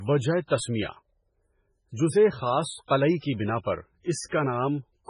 وجہ تسمیہ - جزءِ خاص قلعی کی بنا پر اِس کا نام